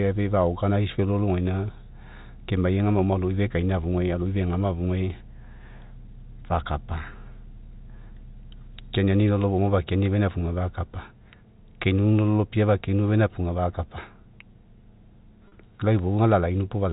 velo allogaina, kemai aga maoai aloi fekaina, aloi fegama afugai, fakapa. Fekeainiani laolal, foama fekeani ofeaina afagai fakapa, keiniuniu, bia fakeinu ofeaina fakapa. Lau ifou ga alainu puo